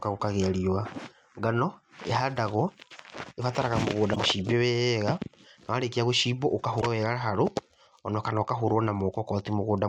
gũkagĩa riũa. Ngano ĩhandagwo, ĩbataraga mũgũnda mũcimbe wega, na warĩkia gũcimbwo ũkahurwo wega harũ, ona kana ũkahurwo na moko akorwo ti mũgũnda